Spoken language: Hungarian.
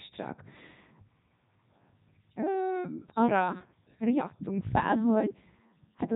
mégiscsak uh, arra riadtunk fel, hogy Hát